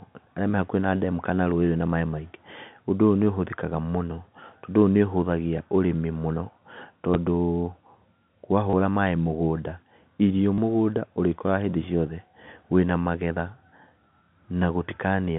arĩa me hakuhĩ na ndemu kana rũĩ rwĩna maaĩ maingĩ, ũndũ ũyũ nĩ ũhũthĩkaga mũno tondũ ũndũ ũyũ nĩ ũhũthagia ũrĩmi mũno. Tondũ, wahũra maaĩ mũgũnda irio mũgũnda ũrĩkoraga hĩndĩ ciothe wĩna magetha, na gũtikaniara.